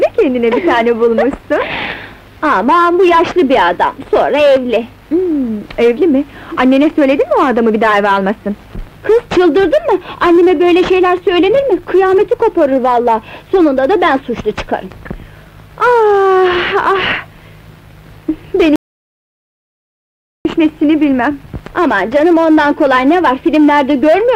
kendine bir tane bulmuşsun. Aman bu yaşlı bir adam, sonra evli. Hmm, evli mi? Annene söyledin mi o adamı bir daha eve almasın? Kız çıldırdın mı? Anneme böyle şeyler söylenir mi? Kıyameti koparır valla. Sonunda da ben suçlu çıkarım. Ah, ah! Beni öpüşmesini bilmem. Ama canım ondan kolay ne var, filmlerde görmüyor